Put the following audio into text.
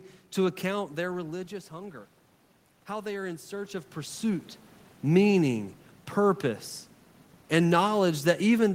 to account their religious hunger, how they are in search of pursuit, meaning, purpose, and knowledge that even